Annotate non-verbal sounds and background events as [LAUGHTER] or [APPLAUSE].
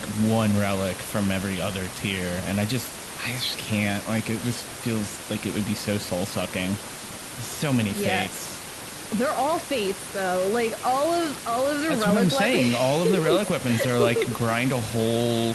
one relic from every other tier, and I just I just can't like it. Just feels like it would be so soul sucking. There's so many yeah. fates. They're all fates though. Like all of all of the That's relic what I'm weapons. saying. All of the relic [LAUGHS] weapons are like grind a whole